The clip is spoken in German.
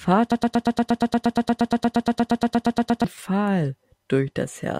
Vater Pfahl durch das